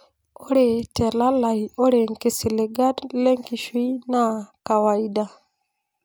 Ore telalai ore nkisiligat lenkishui naa kawaida.